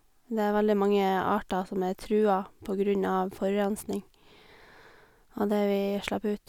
Det er veldig mange arter som er trua på grunn av forurensning og det vi slepp ut.